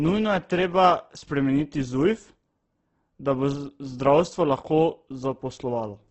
Nujno je treba spremeniti Zujf, da bo zdravstvo lahko zaposlovalo.